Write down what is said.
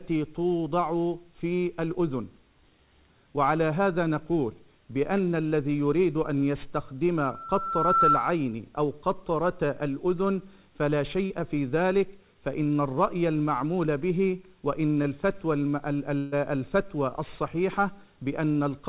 توضع في الأذن وعلى هذا نقول بأن الذي يريد أن يستخدم قطرة العين أو قطرة الأذن فلا شيء في ذلك فإن الرأي المعمول به وإن الفتوى, الفتوى الصحيحة بأن